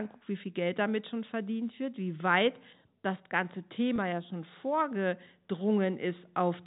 anguckt, wie viel Geld damit schon verdient wird, wie weit das ganze Thema ja schon vorgedrungen ist auf